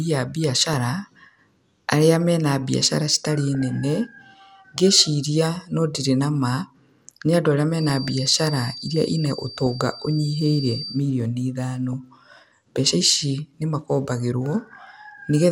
a biacara, arĩa mena biacara citarĩ nene, ngĩciria no ndirĩ nama, nĩ andũ arĩa mena biacara irĩa ina ũtonga ũnyihĩire mirioni ithano. Mbeca ici nĩ makombagĩrwo, nĩgetha